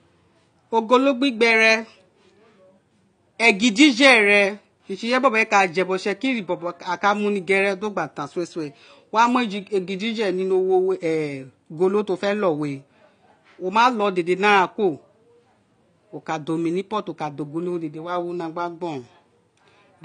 ogolo gbo gbe re egi dije re sisi ireyé bobo éè ka je bottle itsekiri aghan ka mu mi gere do gba ta wo wa mu égidije ni owo wé ogolo ti wo fé lo wé wo ma lo dede ni ara kuro wo ka da omi ni pot wo ka da ogolo wé dede o wa wi una gba gborom